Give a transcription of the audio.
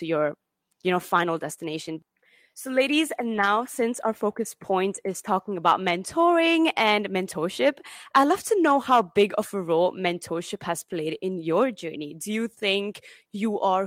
your you know final destination so, ladies, and now since our focus point is talking about mentoring and mentorship, I'd love to know how big of a role mentorship has played in your journey. Do you think you are